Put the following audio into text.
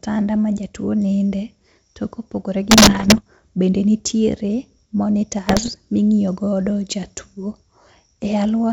otanda ma jatuo ninde. To kopogore gi mano, bende nitiere monitors ming'iyo godo jatuo. E